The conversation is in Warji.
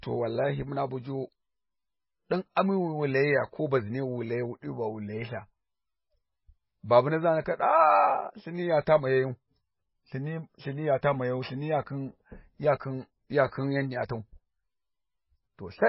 to wallahi muna buju ɗin ami wi wu layiya ko baziniyi wu layi wudi va wu layi ltha babu nazi a ndaka ɗa ah lthini yata mayayu lthini yata mayayu ya khin ya khin ya khin ya tau. To